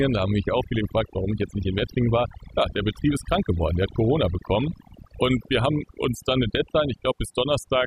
da haben mich auch viele gefragt, warum ich jetzt nicht in Wettringen war. Ja, der Betrieb ist krank geworden, der hat Corona bekommen. Und wir haben uns dann eine Deadline, ich glaube bis Donnerstag